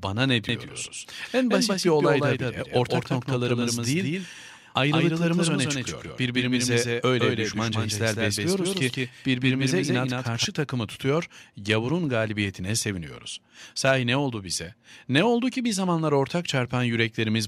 bana ne diyoruz? En basit bir olayda bile ortak noktalarımız değil, Ayrılıklarımız öne çıkıyor. Birbirimize öyle düşmanca hisler besliyoruz ki birbirimize inat karşı takımı tutuyor, yavurun galibiyetine seviniyoruz. Sahi ne oldu bize? Ne oldu ki bir zamanlar ortak çarpan yüreklerimiz